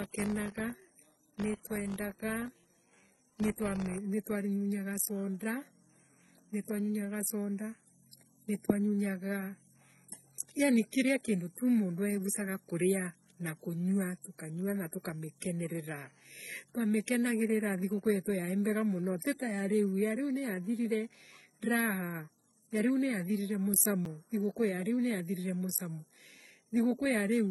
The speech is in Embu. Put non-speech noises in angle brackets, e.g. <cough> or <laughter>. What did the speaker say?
Nitwakenaga nitwendaga nitwa <hesitation> Nitanyunyaga sonda. nitwanyunyaga sonda nitwanyunyaga. Yani kiria mundu Egucaga kuria na kunywa tukaria na tukanywa na kumi kenerera. Twamikenagirira thiguku yetu yaii mbega muno titayariu ya ya riu niyathirire rabaa ya riu niyathirire mucamo thiguku ya riu niyathirire mucamo. Thiguku ya iriu